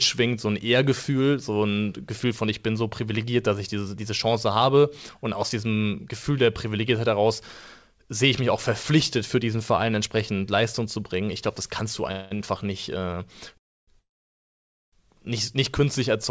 mitschwingt, so ein Ehrgefühl, so ein Gefühl von, ich bin so privilegiert, dass ich diese, diese Chance habe. Und aus diesem Gefühl der Privilegiertheit heraus sehe ich mich auch verpflichtet, für diesen Verein entsprechend Leistung zu bringen. Ich glaube, das kannst du einfach nicht, äh, nicht, nicht künstlich